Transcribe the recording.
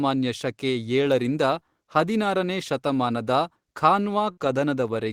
ಸಾಮಾನ್ಯ ಶಕೆ ಏಳರಿಂದ ಹದಿನಾರನೇ ಶತಮಾನದ ಖಾನ್ವಾ ಕದನದವರೆಗೆ